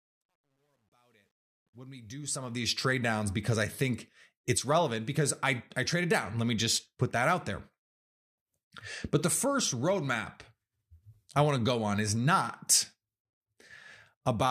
want to talk more about it when we do some of these trade downs because I think it's relevant because I I traded down. Let me just put that out there. But the first roadmap I want to go on is not